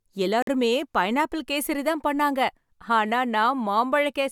எல்லாருமே பைனாப்பிள் கேசரி தான் பண்ணாங்க ஆனா நான் மாம்பழ